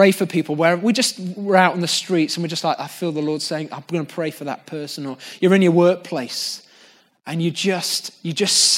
for people where we just we're out in the streets and we're just like, I feel the Lord saying, I'm gonna pray for that person, or you're in your workplace and you just you just